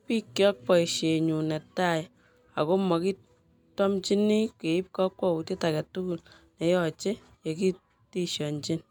bik kyok boishet nyun netai, oko mokitomchini keib kokwoutyet age tugul neyoche yekitishonchi.